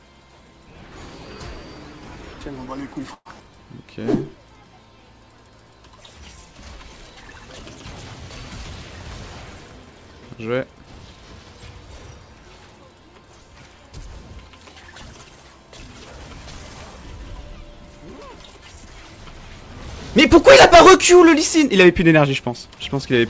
Tiens, on va les couilles, frère. Ok. Joué. Mais pourquoi il a pas recul, le lycine Il avait plus d'énergie, je pense. Je pense qu'il